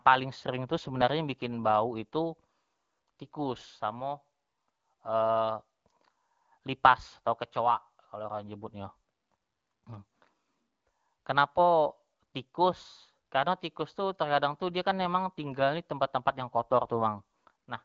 paling sering tu sebenarnyo tu yang bikin bauk itu tikus samo lipas atau kecoak kalu orang nyebutnyo, kenapo tikus, kareno tikus tu terkadang tu, dio tu kan memang tinggalnyo tu di tempat-tempat yang kotor tu bang, nah